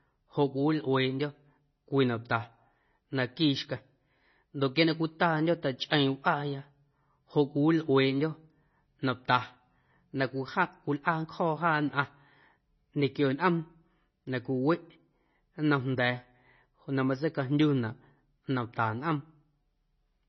joꞌ cwiwilꞌueeꞌndyo̱ nomta na quii xqueⁿ ndoꞌ quia na cwitaandyo̱ tachꞌeeⁿꞌ wꞌaaya joꞌ cwiwilꞌueeꞌndyo̱ nomta na cwijaa na cwilꞌaa ncjo̱o̱ jaa nnꞌaⁿ ñequio nꞌoom na cwiweꞌ nnomjnda̱a̱ joꞌ na matseicajndyunaꞌ nomta nꞌoom.